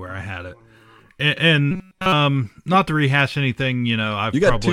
where I had it. And, and um, not to rehash anything, you know, I've you got probably,